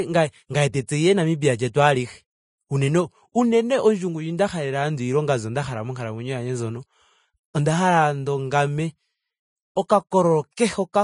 nee. ngame ngame te tseya nee namibia lyetu alihe. unene unene ondjungu ndji nda halela andola iilonga mbyo nda hala monkalamwenyo yandje mbyono. onda hala andola ngame okakololo kehe. kehe